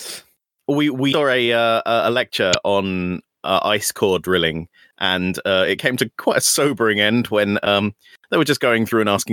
we we saw a uh, a lecture on uh, ice core drilling, and uh, it came to quite a sobering end when um, they were just going through and asking